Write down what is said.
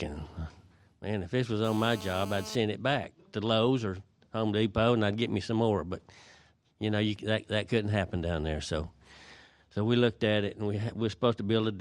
man, if this was on my job, I'd send it back to Lowe's or Home Depot, and I'd get me some more. But you know, you, that that couldn't happen down there. So, so we looked at it, and we, we were supposed to build a